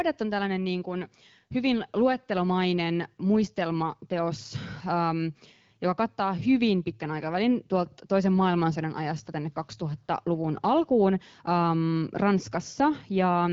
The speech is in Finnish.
on tällainen niin kuin hyvin luettelomainen muistelmateos, um, joka kattaa hyvin pitkän aikavälin tuolta toisen maailmansodan ajasta tänne 2000-luvun alkuun äm, Ranskassa. Ja